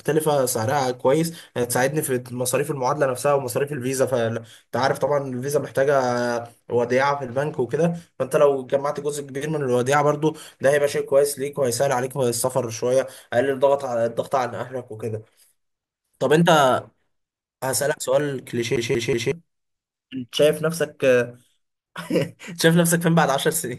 مختلفه سعرها كويس تساعدني في مصاريف المعادله نفسها ومصاريف الفيزا فانت عارف طبعا الفيزا محتاجه وديعه في البنك وكده فانت لو جمعت جزء كبير من الوديعه برضو ده هيبقى شيء كويس ليك وهيسهل عليك السفر شويه اقلل ضغط على الضغط على اهلك وكده طب انت هسألك سؤال كليشيه شايف نفسك شايف نفسك فين بعد عشر سنين